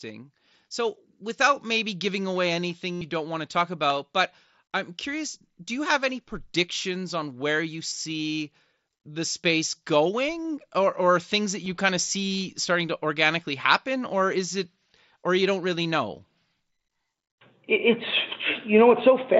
So, without maybe giving away anything you don't want to talk about, but I'm curious, do you have any predictions on where you see the space going or or things that you kind of see starting to organically happen or is it or you don't really know? It's you know what's so